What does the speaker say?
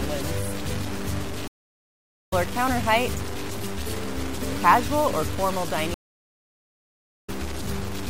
Conlin's. or counter height, casual or formal dining,